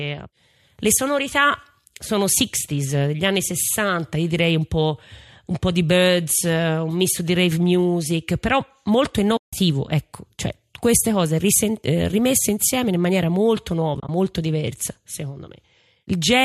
Le sonorità sono 60s, degli anni 60, io direi un po', un po' di birds, un misto di rave music, però molto innovativo, ecco, cioè queste cose risent- eh, rimesse insieme in maniera molto nuova, molto diversa, secondo me. Il